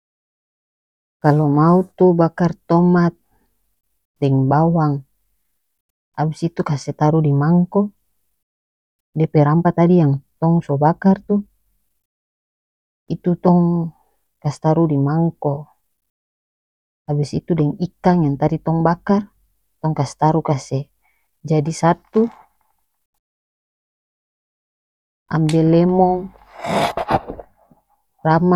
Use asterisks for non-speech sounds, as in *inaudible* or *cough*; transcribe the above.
mau tu bakar tomat deng bawang abis itu kase taruh di mangko dia pe rampah tadi yang so bakar tu itu tong kas taruh di mangko abis itu deng ikang yang tadi tong bakar tong kas taruh kase jadi satu *noise* ambe lemong *noise*